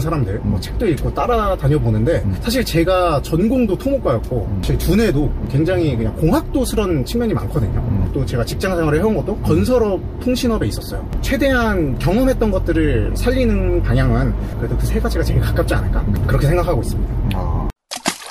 사람들 뭐 음. 뭐 책도 읽고 따라다녀 보는데 음. 사실 제가 전공도 토목과였고 음. 제 두뇌도 굉장히 그냥 공학도스런 측면이 많거든요 음. 또 제가 직장 생활을 해온 것도 건설업 통신업에 있었어요 최대한 경험했던 것들을 살리는 방향은 그래도 그 세 가지가 제일 가깝지 않을까 음. 그렇게 생각하고 있습니다 아.